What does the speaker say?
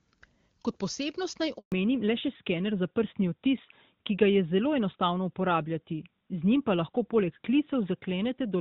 Kot posebnost naj omenim le še skener za prstni odtis, ki ga je zelo enostavno uporabljati, Z njim pa lahko poleg klicev zaklenete